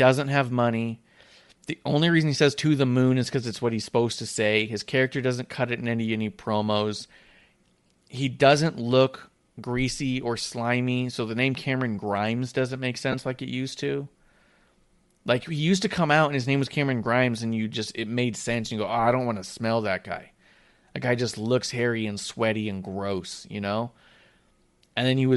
doesn't have money. The only reason he says to the moon is because it's what he's supposed to say. His character doesn't cut it in any any promos. He doesn't look greasy or slimy, so the name Cameron Grimes doesn't make sense like it used to. Like he used to come out and his name was Cameron Grimes, and you just it made sense. You go, oh, I don't want to smell that guy. A guy just looks hairy and sweaty and gross, you know? And then he was